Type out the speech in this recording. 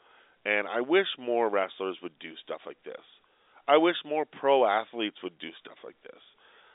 and I wish more wrestlers would do stuff like this. I wish more pro athletes would do stuff like this.